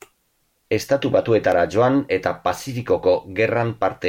Estatu Batuetara joan eta Pazifikoko Gerran parte